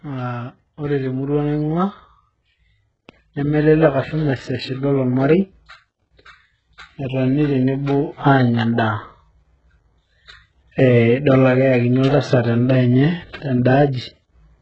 uh, ore temurua naing'ua naa nemelelek ashu mesesh idol olmarei etoni tenebo aaanya endaa ee idol ake eyakini oltasat endaa enye ten'da aji